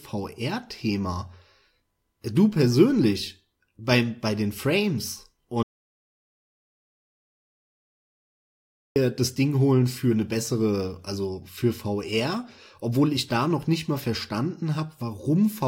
VR-Thema. Du persönlich, bei, bei den Frames und dir das Ding holen für eine bessere, also für VR? Obwohl ich da noch nicht mal verstanden habe, warum